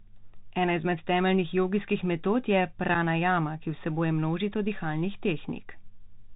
Ena izmed temeljnih jogijskih metod je pranajama, ki vsebuje množico dihalnih tehnik.